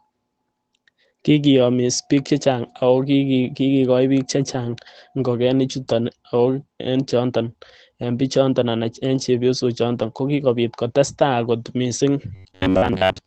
kikiyomiss bik chechang ako kokikoi bik chechang ingikenik chuton ako en chonton en bichondon anan en chepyosok chondon ko kikopit kotestai kot missing en pandap